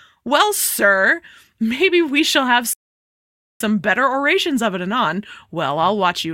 Well, sir, maybe we shall have some better orations of it anon. Well, I'll watch you